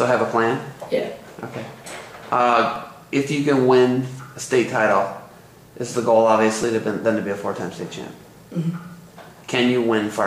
have a plan? Yeah. Okay. Uh, if you can win a state title, is the goal obviously to been, then to be a four-time state champ. Mm-hmm. Can you win